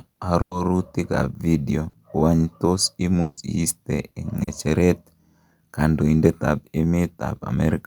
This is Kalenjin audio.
arorutik ab video, wany tos imuch iste en ng'echeret kandoindet ab Emet ab Amerika?